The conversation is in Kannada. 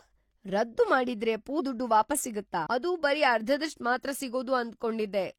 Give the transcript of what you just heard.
ರದ್ದು ಮಾಡಿದ್ರೆ ಪೂರ್ತಿ ದುಡ್ಡು ವಾಪಸ್ ಸಿಗತ್ತಾ, ಅದು ಬರೀ ಅರ್ಧದಷ್ಟ್ ಮಾತ್ರ ಸಿಗೋದು ಅಂದ್ಕೊಂಡಿದ್ದೆ.